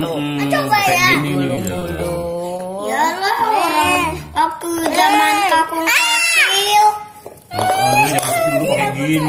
coba ya hmm. ya loh ya. ya waktu zaman eh. kakung ah! kecil nah,